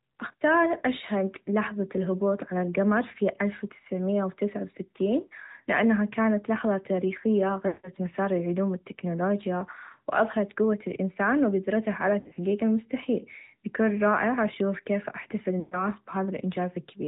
أختار أشهد لحظه الهبوط على القمر في ألف تسعمائه و تسعه و ستين لأنها كانت لحظه تاريخيه غيرت مسار العلوم و التكنولوچيا و أظهرت قوه الإنسان و قدرته على تحقيق المستحيل بيكون رائع بشوف الناس تحتفل بهذا الإنچاز الكبير.